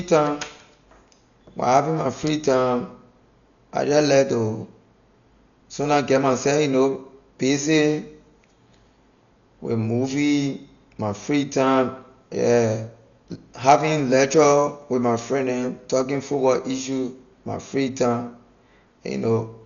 time when I having my free time I jeh like to sometime get myself you know busy with movie my free time yeah having lecture with my friend neh talking football issue my free time you know